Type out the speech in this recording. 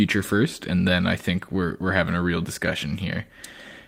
future first, and then I think we're we're having a real discussion here.